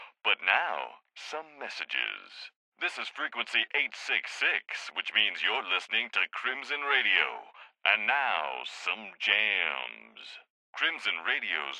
but now, some messages. This is frequency 866, which means you're listening to Crimson Radio. And now, some jams. Crimson Radio's